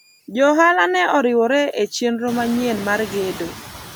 jo ohala ne oriwore e chenro manyien mar gedo